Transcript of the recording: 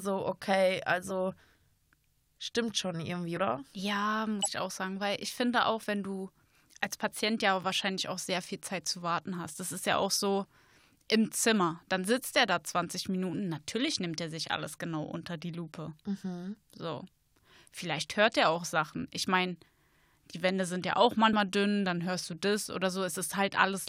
so, okay, also stimmt schon irgendwie, oder? Ja, muss ich auch sagen, weil ich finde auch, wenn du als Patient ja wahrscheinlich auch sehr viel Zeit zu warten hast, das ist ja auch so im Zimmer, dann sitzt er da 20 Minuten, natürlich nimmt er sich alles genau unter die Lupe. Mhm. So. Vielleicht hört er auch Sachen. Ich meine, die Wände sind ja auch manchmal dünn, dann hörst du das oder so. Es ist halt alles